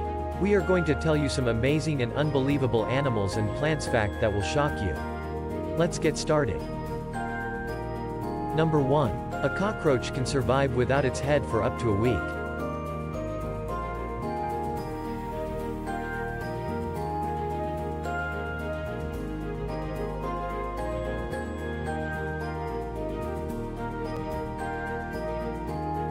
We are going to tell you some amazing and unbelievable animals and plants fact that will shock you. Let's get started. Number 1. A cockroach can survive without its head for up to a week.